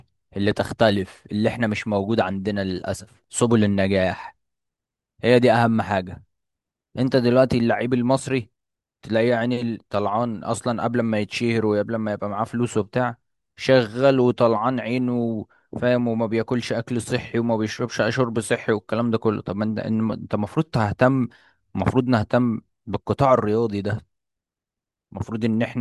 اللي تختلف اللي احنا مش موجود عندنا للأسف سبل النجاح هي دي أهم حاجة انت دلوقتي اللعيب المصري تلاقيه يعني ال- طلعان أصلا قبل ما يتشهر وقبل ما يبقى معاه فلوس وبتاع شغال وطلعان عينه فاهم وما بياكلش أكل صحي وما بيشربش شرب صحي والكلام ده كله طب ما انت إن- انت المفروض تهتم المفروض نهتم بالقطاع الرياضي ده المفروض ان